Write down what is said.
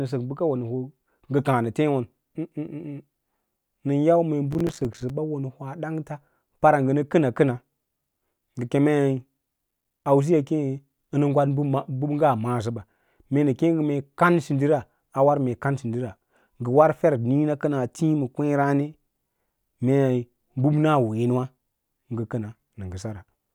nə sək bəka ngə kaã těěyǒn ə́ə́ ə́ə́ ə́ə́ nən yau mee bə nə səksə ɓa wo nə hoog ɗangts para ngə nə kəna kəna ngə kemeí ausiya keẽ əə əmnə gwaɗ bə ɓəngga maa səɓa mee nə keẽ mee kansidira a war mee kansidira, ngə war fer niĩna kə naa tiĩ maa kwêěrǎǎne nleiv ɓəɓəna ween wa ngə kəna nə sara